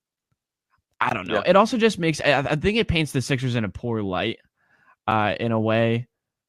I don't know. Yeah. It also just makes, I, I, think it paints the Sixers in a poor light, uh, in a way.